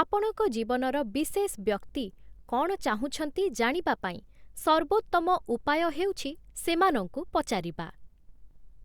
ଆପଣଙ୍କ ଜୀବନର ବିଶେଷ ବ୍ୟକ୍ତି କ’ଣ ଚାହୁଁଛନ୍ତି ଜାଣିବା ପାଇଁ ସର୍ବୋତ୍ତମ ଉପାୟ ହେଉଛି ତାଙ୍କୁ ପଚାରିବା